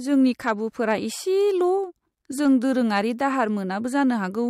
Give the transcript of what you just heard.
जोंनि खाबुफोरा एसेल'! जों दोरोङारि दाहार मोनाबो जानो हागौ।